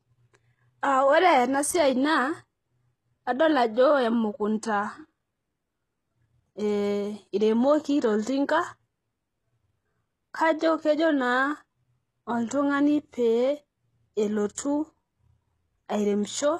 Ore enasiai na adol ajo emukunda e iremikibtoltinga ajo kejo na oltungani pelotu airemisho